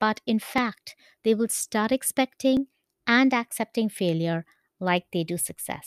but in fact, they will start expecting and accepting failure like they do successes.